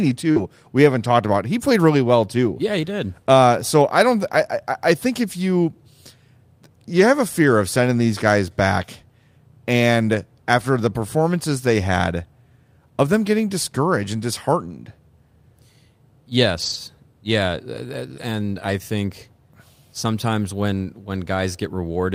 too. We haven't talked about. He played really well too. Yeah, he did. Uh, so I don't. I, I I think if you you have a fear of sending these guys back, and after the performances they had of them getting discouraged and disheartened. Yes. Yeah, and I think sometimes when when guys get rewarded